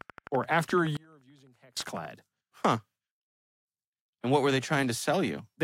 or after a year of using Hexclad? Huh. And what were they trying to sell you?